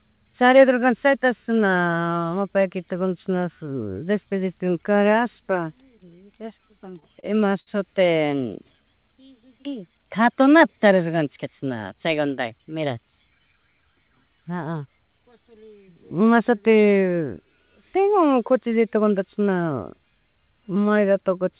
Charidurkanchik chaytashina pakitukuna chishna despedisiòn carahsnpa imashuti katunata taridurkanchik chishna chaykunata mirachish. Mashuti singun cuchillitukunata chashna mayratokunka